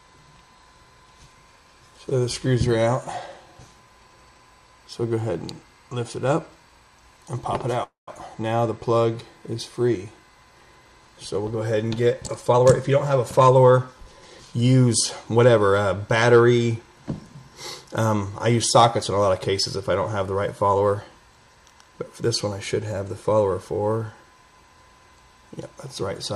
So the screws are out. So go ahead and lift it up and pop it out. Now the plug is free. So we'll go ahead and get a follower. If you don't have a follower, use whatever, uh, battery. Um, I use sockets in a lot of cases if I don't have the right follower. But for this one, I should have the follower for. Yep, that's the right